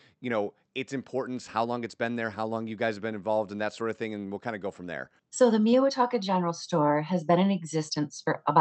you know, its importance, how long it's been there, how long you guys have been involved, and that sort of thing? And we'll kind of go from there. So, the Meauwataka General Store has been in existence for